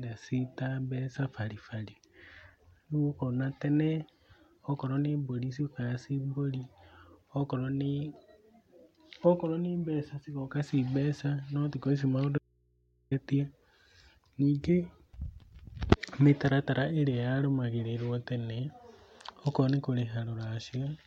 ciĩ ta mbeca baribari. Rĩu ũkona tene okorwo nĩ mbũri ciokaga ciĩ mbũri, okorwo nĩ, okorwo nĩ mbeca cigoka ciĩ mbeca, no thikũ ici maũndũ nĩmacenjetie. Ningĩ, mĩtaratara ĩrĩa yarũmagĩrĩrwo tene okorwo nĩ kũrĩha rũracio,